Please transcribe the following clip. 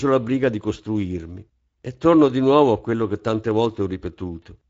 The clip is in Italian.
la briga di costruirmi. E torno di nuovo a quello che tante volte ho ripetuto.